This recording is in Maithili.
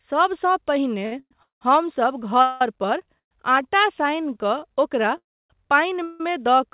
सबसँ पहिने हमसब घर पर आटा सानि कऽ ओकरा पानिमे दऽ